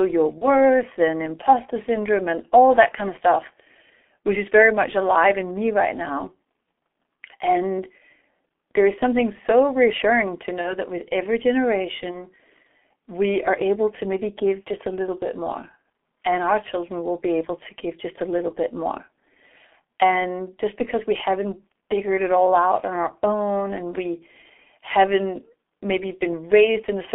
your worth and imposter syndrome and all that kind of stuff, which is very much alive in me right now. And there is something so reassuring to know that with every generation, we are able to maybe give just a little bit more, and our children will be able to give just a little bit more. And just because we haven't figured it all out on our own and we haven't maybe been raised in a